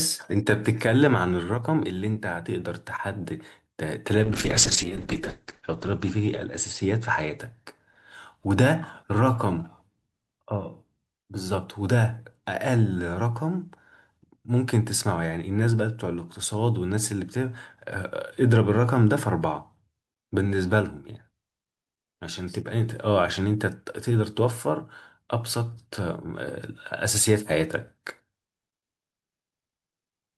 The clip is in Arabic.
أنت بتتكلم عن الرقم اللي أنت هتقدر تحد ت- تلبي فيه أساسيات بيتك أو تلبي فيه الأساسيات في حياتك وده رقم اه بالظبط وده أقل رقم ممكن تسمعه يعني الناس بقى بتوع الاقتصاد والناس اللي بت آه، اضرب الرقم ده في أربعة بالنسبة لهم يعني عشان تبقى انت اه عشان انت ت- تقدر توفر ابسط آه، اساسيات حياتك